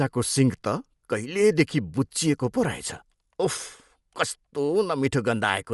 Sync त कहिलेदेखि बुच्चिएको पो रहेछ। उफ्! कस्तो नमिठो गन्ध आएको